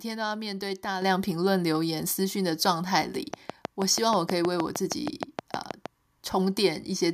天都要面对大量评论、留言、私讯的状态里，我希望我可以为我自己啊充电一些